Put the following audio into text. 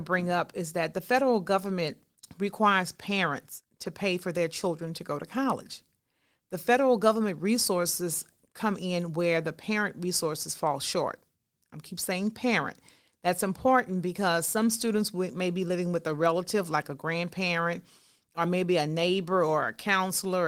bring up is that the federal government requires parents to pay for their children to go to college. The federal government resources come in where the parent resources fall short. I keep saying parent that's important because some students may be living with a relative, like a grandparent, or maybe a neighbor, or a counselor,